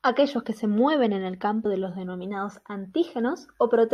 Aquellos que se mueven en el campo de los denominados antígenos, o